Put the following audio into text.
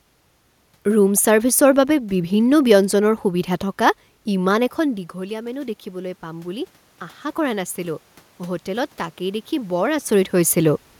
Room ছাৰ্ভিচৰ বাবে বিভিন্ন ব্যঞ্জনৰ সুবিধা থকা ইমান এখন দীঘলীয়া মেনু দেখিবলৈ পাম বুলি আশা কৰা নাছিলো। হোটেলত তাকেই দেখি বৰ আচৰিত হৈছিলোঁ!